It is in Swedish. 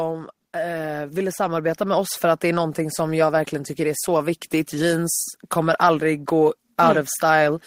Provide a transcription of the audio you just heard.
de eh, ville samarbeta med oss för att det är någonting som jag verkligen tycker är så viktigt. Jeans kommer aldrig gå out mm. of style.